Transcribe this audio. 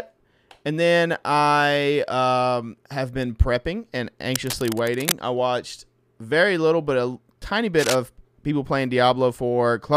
and then I um, have been prepping and anxiously waiting. I watched very little, but a tiny bit of people playing Diablo 4 closed